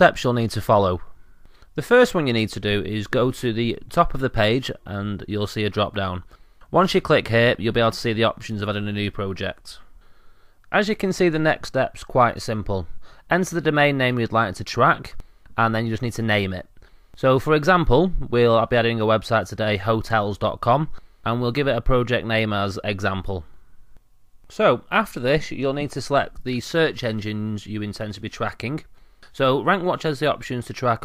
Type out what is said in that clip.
steps you'll need to follow. The first one you need to do is go to the top of the page and you'll see a drop down. Once you click here, you'll be able to see the options of adding a new project. As you can see, the next step's quite simple. Enter the domain name you'd like to track, and then you just need to name it. So for example, we'll I'll be adding a website today, hotels.com, and we'll give it a project name as example. So after this, you'll need to select the search engines you intend to be tracking. So RankWatch has the options to track